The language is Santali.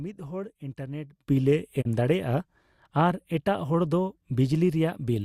ᱢᱤᱫ ᱦᱚᱲ ᱤᱱᱴᱟᱨᱱᱮᱹᱴ ᱵᱤᱞᱼᱮ ᱮᱢ ᱫᱟᱲᱮᱹᱭᱟᱜᱼᱟ ᱟᱨ ᱮᱴᱟᱜ ᱦᱚᱲ ᱫᱚ ᱵᱤᱡᱽᱞᱤ ᱨᱮᱭᱟᱜ ᱵᱤᱞ